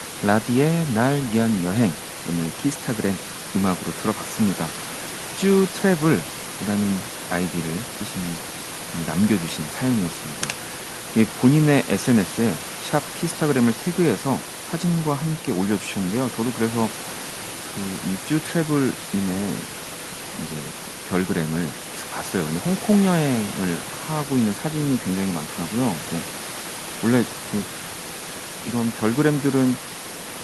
라디의 날 위한 여행 오늘 키스타그램 음악으로 들어봤습니다 쭈 트래블이라는 아이디를 쓰시는 분이 남겨주신 사연이었습니다 예, 본인의 SNS에 샵 키스타그램을 태그해서 사진과 함께 올려주셨는데요 저도 그래서 그 이쭈 트래블님의 이제 별그램을 계속 봤어요. 근데 홍콩 여행을 하고 있는 사진이 굉장히 많더라고요. 네. 원래 그 이런 별그램들은